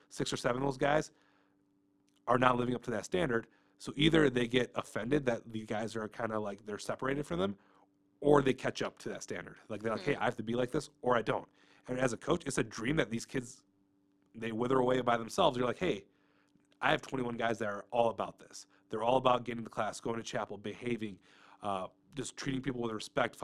six or seven of those guys are not living up to that standard. So either they get offended that these guys are kind of like they're separated from them, or they catch up to that standard. Like they're like, mm-hmm. hey, hmm. I have to be like this, or I don't. And as a coach, it's a dream that these kids they wither away by themselves. You're like, hey, I have 21 guys that are all about this. They're all about getting to class, going to chapel, behaving, uh, just treating people with respect,